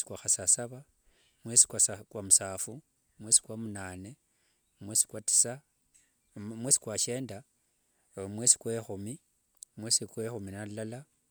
kwa khasasava, mwesi kwa musaphu mwesi kwa munane mwesi kwa kwa tisa, mwesi kwa shienda mwesi kwa ekhumi, mwesi kwa ekhumi nalulala,